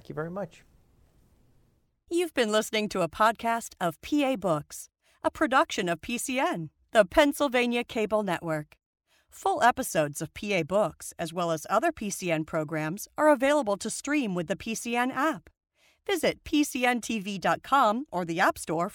you very much. You've been listening to a podcast of PA Books a production of PCN, the Pennsylvania Cable Network. Full episodes of PA Books, as well as other PCN programs, are available to stream with the PCN app. Visit PCNTV.com or the App Store